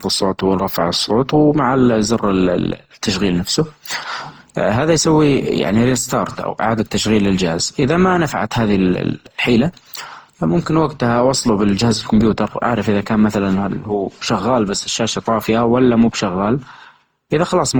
الصوت ورافع الصوت ومع ال-زر ال-ال-التشغيل نفسه هذا يسوى يعنى ريستارت أو إعادة تشغيل للچهاز، إذا ما نفعت هذه ال-ال-الحيلة ممكن وجتها أوصله بالجهاز الكمبيوتر أعرف إذا كان مثلا هل هو شغال بس الشاشة طافية ولا مو شغال إذا خلاص